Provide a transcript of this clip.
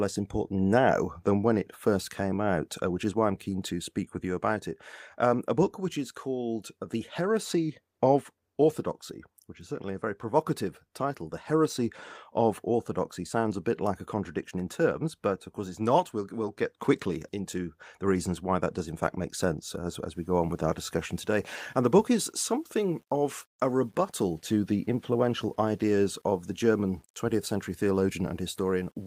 less important now than when it first came out, uh, which is why I'm keen to speak with you about it. Um, a book which is called The Heresy of Orthodoxy which is certainly a very provocative title. The Heresy of Orthodoxy sounds a bit like a contradiction in terms, but of course it's not. We'll, we'll get quickly into the reasons why that does in fact make sense as, as we go on with our discussion today. And the book is something of a rebuttal to the influential ideas of the German 20th century theologian and historian Walter